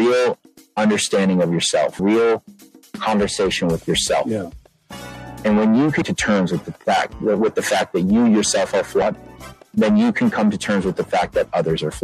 real understanding of yourself. real conversation with yourself. Yeah. And when you can to terms with the fact with the fact that you yourself are flawed, then you can come to terms with the fact that others are